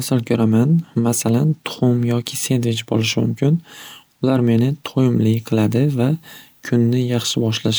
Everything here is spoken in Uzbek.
afzal ko'raman masalan tuxum yoki sendvich bo'lishi mumkin ular meni to'yimli qiladi va kunni yaxshi boshlashga